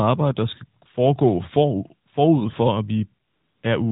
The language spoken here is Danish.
arbejde, der skal foregå for, forud for, at vi er ude